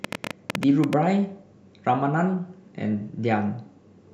Dhirubhai Ramanand and Dhyan